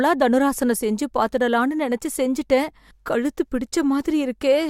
தனுராசனம் செஞ்சு பாத்துடலாம்னு நெனச்சு செஞ்சுட்டேன்... கழுத்து பிடிச்ச மாதிரி இருக்கே...